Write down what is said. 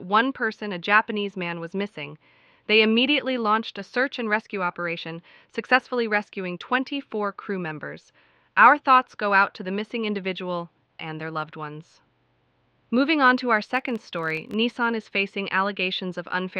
one person, a Japanese man, was missing. They immediately launched a search and rescue operation, successfully rescuing 24 crew members. Our thoughts go out to the missing individual and their loved ones. Moving on to our second story, Nissan is facing allegations of unfair